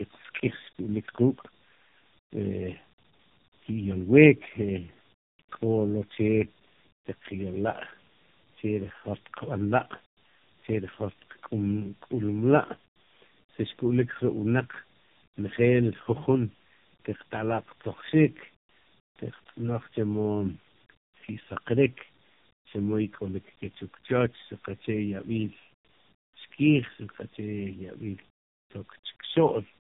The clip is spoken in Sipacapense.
sk'ij xku'lik quuk' e ki'yolwik e k'o lo'che tiqyolla'che ri jor tiqb'anla', che ri jor tiq k'ulmla'si xku'lik jrub'wnaq njeel jujun tiq ta'la' qtzojxik te'q tz'noj chemo si ssaqrik chemo ik'olik ke chukchoch si qaqche yab'il chkiij si qache yab'iil tok chukxo'l.